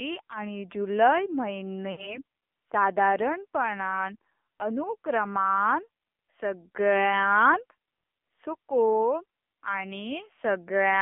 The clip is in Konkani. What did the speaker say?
आनी जुलै म्हायने साधारपनां अनुक्रमान सगळ्यात सुको आनी सगळ्यात